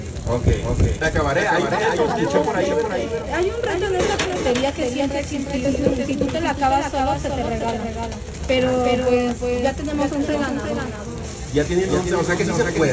Ah. Ok. acabaré, hay un texto escuché por ahí, pero... Este, hay un reto en esta cafetería que siempre ha existido, es un, si tú te la acabas solo, se te regala. Pero pues ya tenemos 11 ganadores. Ya tienen 11, o sea que sí se puede.